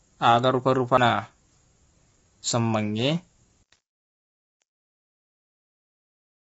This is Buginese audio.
aga rufa-rufanna semmengnge